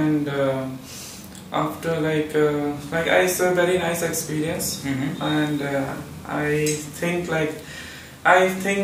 and uh, after like uh, like I saw very nice experience mm -hmm. and uh, I think like I think